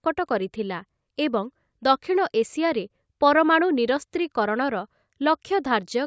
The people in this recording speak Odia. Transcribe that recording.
ପ୍ରକଟ କରିଥିଲା ଏବଂ ଦକ୍ଷିଣ ଏସିଆରେ ପରମାଣୁ ନିରସ୍ତ୍ରୀକରଣର ଲକ୍ଷ୍ୟ ଧାର୍ଯ୍ୟ